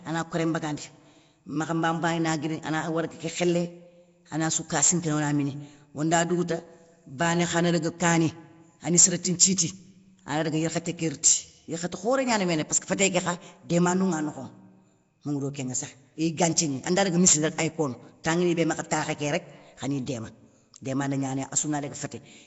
ana koré mbagandi, makhan mabné na guiri ana warga ké khélé, anassou kassi nkinona mini. Onda dougouta, bané kha na daga kani, ani sérétti nthiti, ana daga yarkhaté ké riti, yarkhate khoré gnani méné passkeu fétéyé ké kha démandou nŋa nokhoŋa, moungou do kénŋa sakh, iy ganthini, andaga missidé rek ay kono, tan a ibé makha takhé ké rék khani déma, démandé gnanéy assouna daga fété,